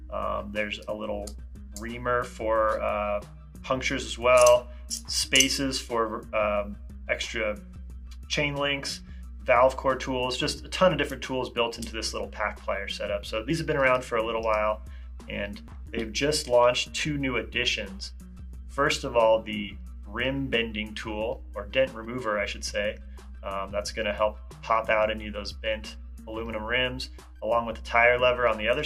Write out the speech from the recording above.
Um, there's a little reamer for uh, punctures as well, spaces for um, extra chain links, valve core tools, just a ton of different tools built into this little pack plier setup. So these have been around for a little while and they've just launched two new additions. First of all, the rim bending tool or dent remover, I should say, um, that's going to help pop out any of those bent aluminum rims, along with the tire lever on the other